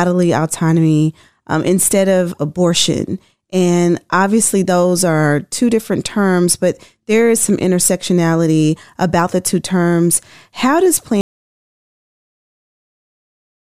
bodily autonomy um, instead of abortion. And obviously, those are two different terms, but there is some intersectionality about the two terms. How does Planned